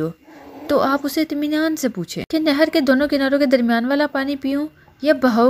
तो आप उसे इतमान से पूछें कि नहर के दोनों किनारों के दरमियान वाला पानी पीऊँ या बहाव